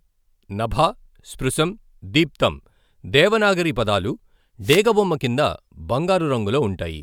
నభ స్పృశం దీప్తం దేవనాగరి పదాలు డేగ బొమ్మ కింద బంగారు రంగులో ఉంటాయి.